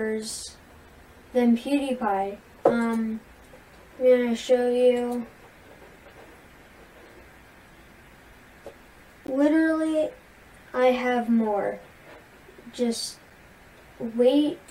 than PewDiePie. Um, I'm going to show you literally I have more. Just wait